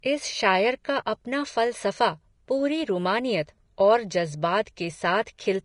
इस शायर का अपना फ़ल सफ़ा, पूरी रूमानियत, और जज़्बात के साथ खिलता